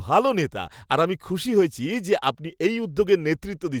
ভালো নেতা, আর আমি খুশি হয়েছি যে, আপনি এই উদ্যোগের নেতৃত্ব